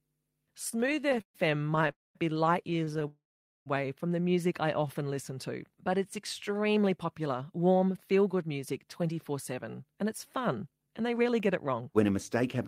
Smooth FM might be light years away from the music I often listen to, but it's extremely popular, warm, feel good music 24 7, and it's fun, and they rarely get it wrong. When a mistake happens